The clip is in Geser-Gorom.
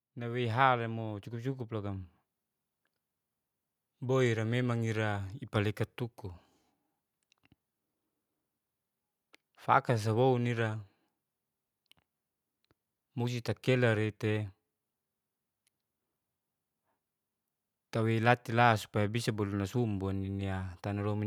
nawe haremo cukup-cukup boira memang ira ipalekat tuku. Fakasawo mosi takilari'tei, tawei latila supaya bisa bolu nasumbua nini'a tana lominia